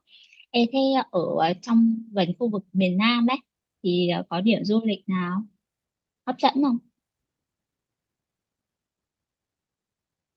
Ê, thế ở ờ, trong gần khu vực miền Nam ấy thì ờ, có điểm du lịch nào hấp dẫn không